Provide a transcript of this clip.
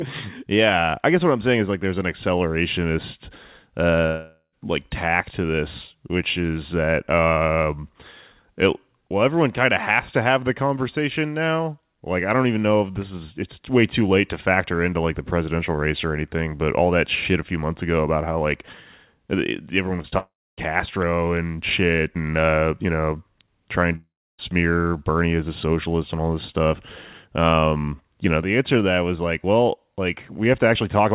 yeah, I guess what I'm saying is like there's an accelerationist uh like tack to this, which is that um it, well, everyone kind of has to have the conversation now. Like, I don't even know if this is, it's way too late to factor into like the presidential race or anything, but all that shit a few months ago about how like everyone was talking Castro and shit and, uh, you know, trying smear Bernie as a socialist and all this stuff. Um, you know, the answer to that was like, well, like we have to actually talk